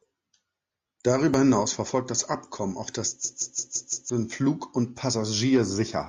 Darüber hinaus verfolgt das Abkommen auch das größeren Flug- und Passagiersicherheit.